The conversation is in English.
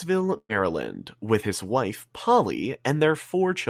Maryland with his wife Polly and their four